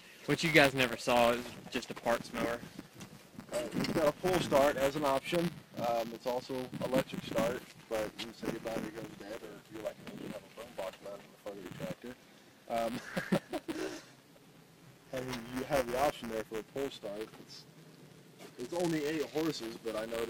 Which you guys never saw, it was just a parts mower. it's got a full start as an option. Um, it's also electric start, but you can say your battery goes dead, or you're like an you have a boom box mounted in the front of your tractor. Um, I mean, you have the option there for a pull start. It's it's only eight horses, but I